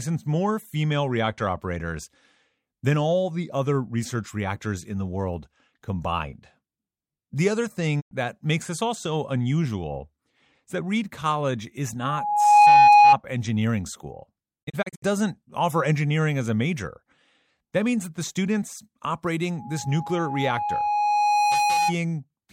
licensed more female reactor operators than all the other research reactors in the world combined. The other thing that makes this also unusual is that Reed College is not some top engineering school. In fact, it doesn't offer engineering as a major. That means that the students operating this nuclear reactor are studying